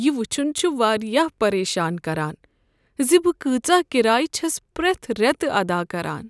یہ وُچھُن چھ واریاہ پریشان كران زِ بہٕ کۭژاہ کرایہ چھس پرٛیتھ ریتہٕ ادا كران۔